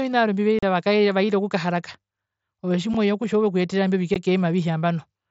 ovina vyarwe mbiveura vaira okukahara ove tjimoya okutja oove okuyeterera imbi ovikekeema avihe nambo